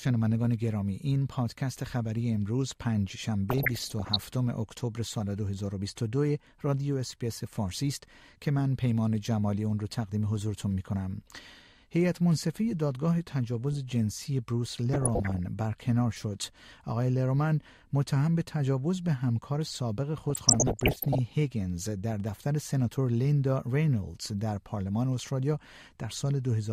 شنوندگان گرامی این پادکست خبری امروز پنج شنبه 27 اکتبر سال 2022 رادیو اسپیس فارسی است که من پیمان جمالی اون رو تقدیم حضورتون می کنم هیئت منصفه دادگاه تجاوز جنسی بروس لرومن برکنار شد. آقای لرومن متهم به تجاوز به همکار سابق خود خانم بریتنی هیگنز در دفتر سناتور لیندا رینولدز در پارلمان استرالیا در سال